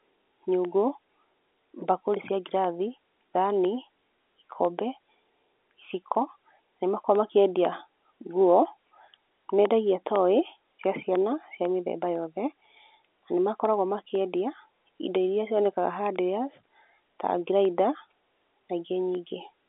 nyũngũ, mbakũri cia ngirathi, thani, ikombe, iciko, nĩ makoragwo makĩendia nguo, nĩ mendagia toy cia ciana cia mĩthemba yothe, nĩ makoragwo makĩendia indo iria cionekaga hardwares ta grinder na ingĩ nyingĩ.